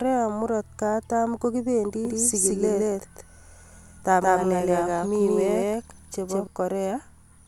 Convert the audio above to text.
Korea Kusini ko kibendi sigilet ko kibendi ng�alek ab mawek ak Korea